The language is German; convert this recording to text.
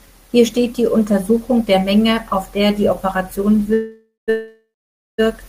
Hier steht die Untersuchung der Menge, auf der die Operation wirkt,